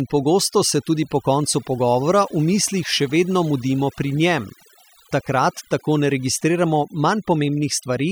pogosto se tudi po koncu pogovora v mislih še vedno mudimo pri njem, takrat tako ne registriramo manj pomembnih stvari,